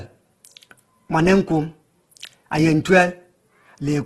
muan ekuom ayenfue